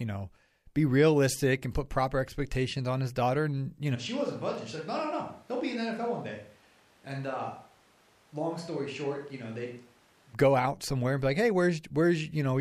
you know be realistic and put proper expectations on his daughter. And you know she wasn't budging. She's like, no, no, no, he'll be in the NFL one day. And uh, long story short, you know they go out somewhere and be like, hey, where's where's you know